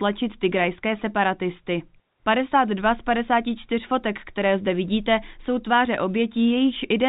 potlačit tigrajské separatisty. 52 z 54 fotek, které zde vidíte, jsou tváře obětí, jejichž